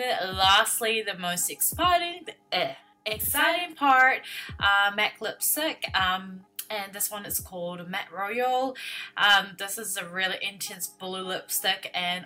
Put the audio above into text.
lastly, the most exciting, eh, exciting part, uh, MAC lipstick. Um, and this one is called Matte Royal. Um, this is a really intense blue lipstick and